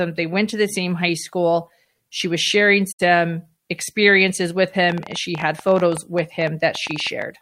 him. They went to the same high school. She was sharing some experiences with him. She had photos with him that she shared.